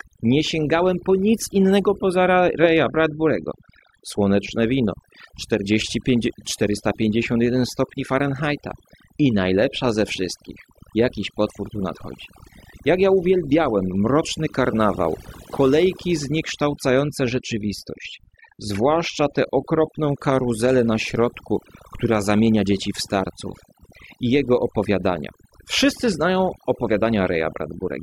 nie sięgałem po nic innego poza Reya Bradburego słoneczne wino, 40, 451 stopni Fahrenheita i najlepsza ze wszystkich. Jakiś potwór tu nadchodzi. Jak ja uwielbiałem mroczny karnawał, kolejki zniekształcające rzeczywistość, zwłaszcza tę okropną karuzelę na środku, która zamienia dzieci w starców, i jego opowiadania. Wszyscy znają opowiadania Reja Bradburego